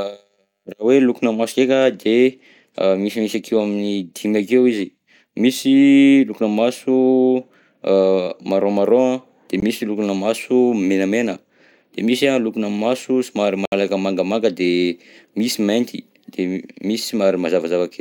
Raha hoe lokona maso ndreka, de misimisy akeo amin'ny dimy akeo izy, misy lokona maso a marron marron, de misy lokona maso menamena, de misy lokona maso somary malaka mangamanga de misy mainty, de misy somary mazavazava kely.